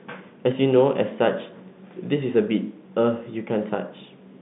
as you know as such this is a beat you can't touch